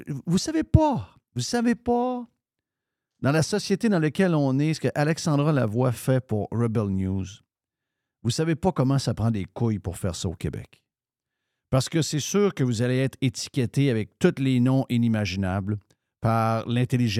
vous savez pas, vous savez pas, dans la société dans laquelle on est, ce que Alexandra Lavoie fait pour Rebel News, vous savez pas comment ça prend des couilles pour faire ça au Québec. Parce que c'est sûr que vous allez être étiqueté avec tous les noms inimaginables par l'intelligence,